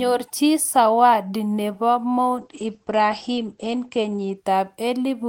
chii zawadi nebo Mo ibrahim eng' kenyit ab elibu